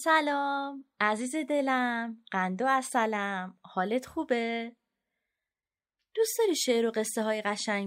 سلام عزیز دلم قندو اصلم حالت خوبه؟ دوست داری شعر و قصه های قشنگ